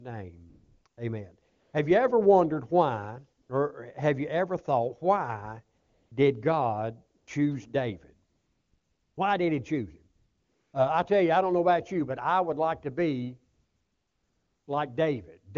name. Amen. Have you ever wondered why, or have you ever thought, why did God choose David? Why did he choose him? Uh, I tell you, I don't know about you, but I would like to be like David.